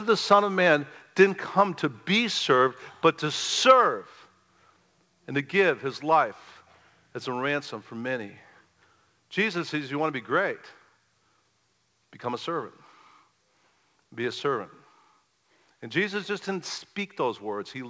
as the Son of Man didn't come to be served, but to serve and to give his life as a ransom for many. Jesus says, You want to be great? Become a servant. Be a servant. And Jesus just didn't speak those words, he